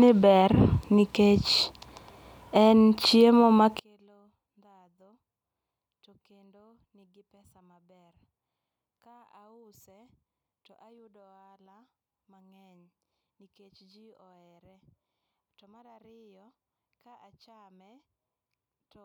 ber nikech en chiemo makelo ndhadhu to kendo nigi pesa maber. Ka ause to ayudo ohala mang'eny nikech ji ohere. To mar ariyo, ka achame to